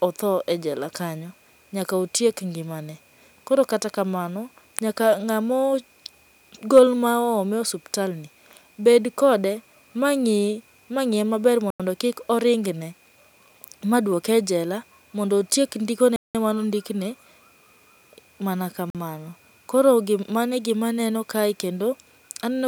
otho ejela kanyo, nyaka otiek ngimane. Koro kata kamano nyaka ng'ama ogol ma oome osiptalni bed kode ma ng'i mang'iye maber mondo kik oringne maduoke ejela mondo otiek ndikone manondikne mana kamano. Koro mano e gima aneno kae kendo, aneno